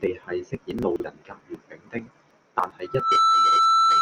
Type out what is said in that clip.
哋係飾演路人甲乙丙丁，但係一樣係有生命